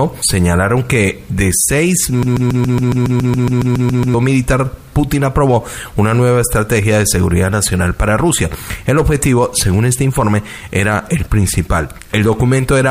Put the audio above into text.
señalaron que de seis militar, Putin aprobó una nueva estrategia de seguridad nacional para Rusia. El objetivo, según este informe, era el principal. El documento